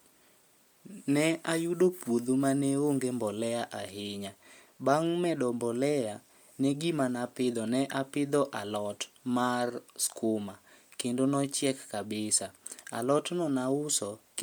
Ne ayudo puodho mane onge mbolea ahinya. Bang' medo mbolea ne gima napidho, napidho alot mar skuma kendo nochiek kabisa. Alot no nauso